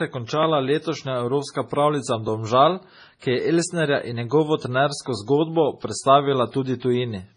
se je končala letošnja evropska pravljica Domžal, ki je Elsnerja in njegovo trenersko zgodbo predstavila tudi tujini.